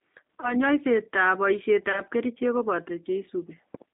Kanyoisetab boishetab kerichek koboto cheisubi